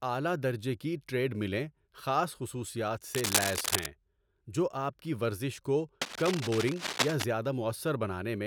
اعلی درجے کی ٹریڈملیں خاص خصوصیات سے لیس ہیں جو آپ کی ورزش کو کم بورنگ یا زیادہ مؤثر بنانے میں